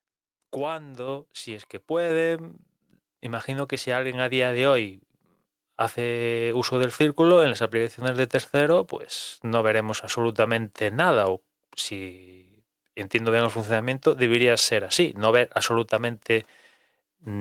cuándo, si es que pueden. Imagino que si alguien a día de hoy hace uso del círculo en las aplicaciones de tercero, pues no veremos absolutamente nada. O si entiendo bien el funcionamiento, debería ser así, no ver absolutamente